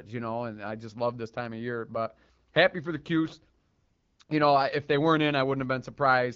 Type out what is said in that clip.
you know, and I just love this time of year. But happy for the Cuse. You know, I, if they weren't in, I wouldn't have been surprised.